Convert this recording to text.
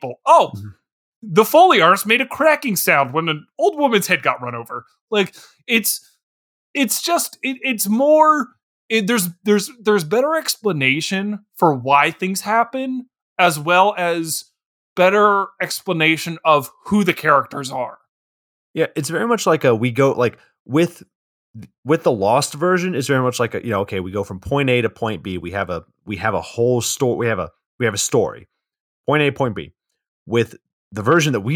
Oh, mm-hmm. the Foley artist made a cracking sound when an old woman's head got run over." Like it's it's just it, it's more it, there's there's there's better explanation for why things happen as well as better explanation of who the characters are. Yeah, it's very much like a we go like with with the lost version is very much like a you know okay we go from point a to point b we have a we have a whole story we have a we have a story point a point b with the version that we